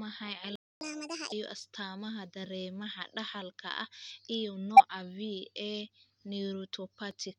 maxay calaamadaha iyo astaamaha Dareemaha Dhaxalka ah iyo nooca V ee neuropathy-ka